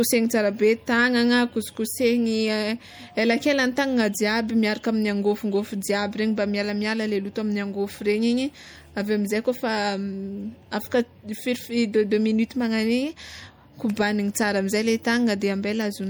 tsara be tagnagna kosikosehiny elakelan-tagnagna jiaby miaraka amin'ny angôfongôfo jiaby regny mba mialamiala le loto amin'ny angôfo regny igny aveo amizay kôfa afaka firifi- deux deux minute magnan'igny kobabiny tsara amizay le tagnagna de ambela azon'ny